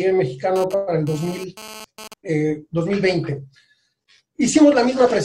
Mexicano para el 2000, 2020. Eh, hicimos la misma